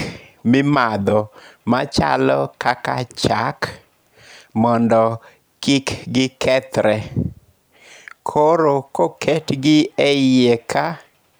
mimadho machalo kaka chak, mondo kik gikethre, koro koketgi e iye ka,